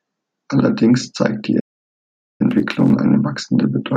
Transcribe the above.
Allerdings zeigt die Entwicklung eine wachsende Bedeutung